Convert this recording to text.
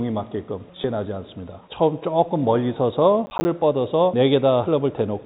맞게끔 쉔크는 나지 않습니다. 처음 조금 멀리 서서 팔을 뻗어서 네 개 다 클럽을 대놓고